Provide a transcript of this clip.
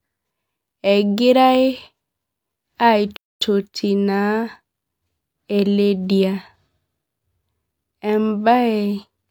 egirai aitoti ele dia neaku embae